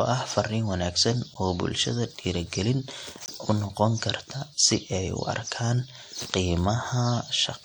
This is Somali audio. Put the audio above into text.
ah farriin wanaagsan oo bulshada dhiirrigelin u noqon karta si ay u arkaan qiimaha